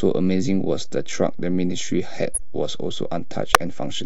amazing was the truck the ministry had was also untouched and functional